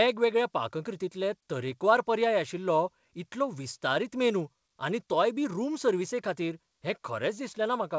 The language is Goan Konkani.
वेगवेगळ्या पाककृतींतलें तरेकवार पर्याय आशिल्लो इतलो विस्तारीत मेनू आनी तोय बी रूम सर्विसेखातीर हें खरेंच दिसलेंना म्हाका.